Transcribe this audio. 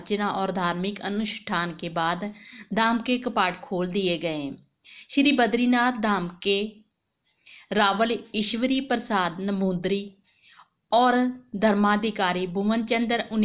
अर्चना और धार्मिक अनुष्ठान के बाद धाम के कपाट खोल दिए गए श्री बद्रीनाथ धाम के रावल ईश्वरी प्रसाद नमूंदरी और धर्माधिकारी भुवन चंद्र